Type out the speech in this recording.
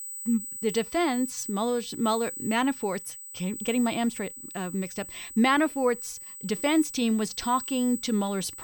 the defense, Mueller's, Mueller, Manafort's, getting my M straight, uh, mixed up, Manafort's defense team was talking to Mueller's